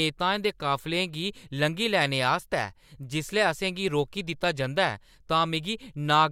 दे काफले गी लंघी लैने आस्तै जिसलै असें गी रोकी दित्ता जंदा ऐ तां मिगी